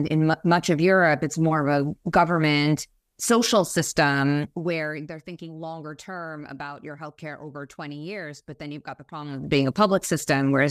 in m- much of Europe, it's more of a government social system where they're thinking longer term about your healthcare over 20 years. But then you've got the problem of being a public system. Whereas